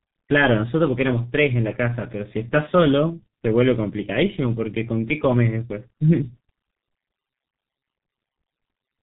Claro, nosotros porque éramos tres en la casa, pero si estás solo, te vuelve complicadísimo porque ¿con qué comes después?